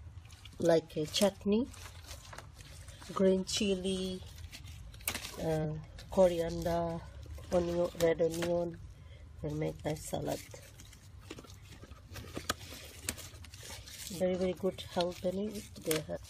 like a chutney green chili uh, coriander onion red onion and make nice salad very very good health benefit they have